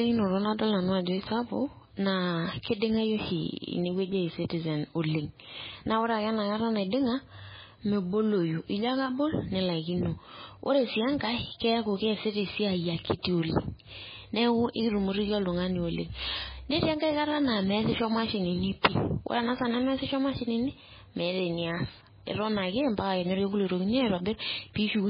engolikinoto nadol nanu ajo kisapuk naa kidingayu oshi ine wueji e ecitizen oleng , naa ore ake enakata naidinga meboloyu, ijo ake abol nilaikino , ore sii enkae keku keasita esiaai akiti oleng, neku kitumitiki oltungani oleng ,netii enkae kata naa measisho mashinini pi! ore ena saa nemeasisho mashinini ,meeta enias ,iton ake ompaka kenya orkekun oitokini aitobir pishukunyie